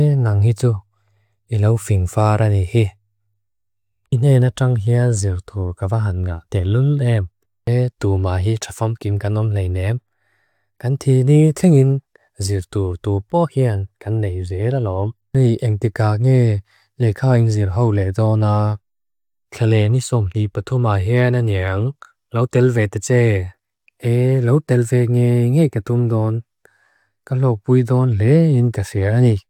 nangitu. I lau fing farani he. I ne na tsang hea zirtu kava hanga. Te lunden. Eh, tu ma he chafam kimganom leinem. Kan tini tingin zirtu tu bohean. Kan nei zera laom. Nui eng tika nge lekazur hau le do na. Kla le ni som. I patu ma hea na niang. Lau telve tse tse. Eh, lau telve nge. Eh, nge ketum don. Kalau kuidon lein tesera ni.